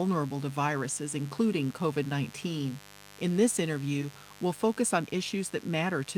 vulnerable to viruses, including COVID 19. In this interview, we'll focus on issues that matter to